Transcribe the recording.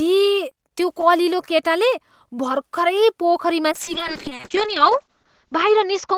छिः! त्यो कलिलो केटाले भर्खरै पोखरीमा सिँगान फ्याँक्यो नि हौ। बाहिर निस्कौँ